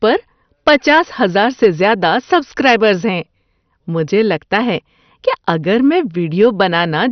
پر پچاس ہزار سے زیادہ سبسکرائبرز ہیں۔ مجھے لگتا ہے کہ اگر میں ویڈیو بنانا